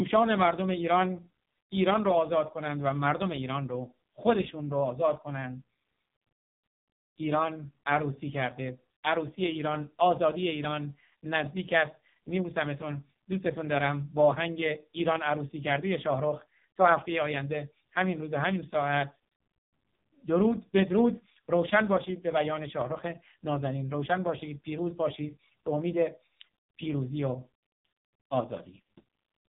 خروشان مردم ایران ایران رو آزاد کنند و مردم ایران رو خودشون رو آزاد کنند ایران عروسی کرده عروسی ایران آزادی ایران نزدیک است میبوسمتون دوستتون دارم با هنگ ایران عروسی کرده شاهرخ تا هفته آینده همین روز و همین ساعت درود بدرود روشن باشید به بیان شاهرخ نازنین روشن باشید پیروز باشید به امید پیروزی و آزادی